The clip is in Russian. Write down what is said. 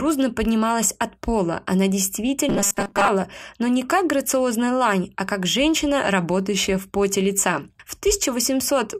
грузно поднималась от пола, она действительно скакала, но не как грациозная лань, а как женщина, работающая в поте лица. В 1882